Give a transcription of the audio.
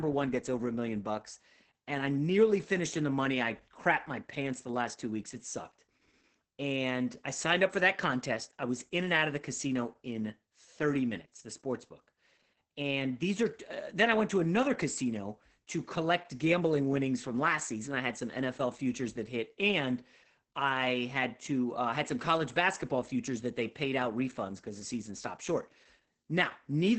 one gets over a million bucks, and I nearly finished in the money. I crapped my pants the last two weeks. It sucked, and I signed up for that contest. I was in and out of the casino in 30 minutes. The sports book, and these are. Uh, then I went to another casino to collect gambling winnings from last season. I had some NFL futures that hit, and I had to uh, had some college basketball futures that they paid out refunds because the season stopped short. Now, neither